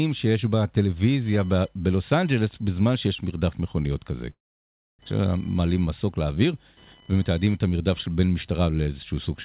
שיש בטלוויזיה ב- בלוס אנג'לס בזמן שיש מרדף מכוניות כזה. כשמעלים מסוק לאוויר ומתעדים את המרדף של בין משטרה לאיזשהו סוג של שודד,